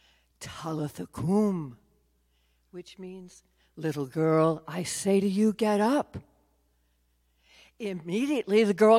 Talitha which means, Little girl, I say to you, get up. Immediately, the girl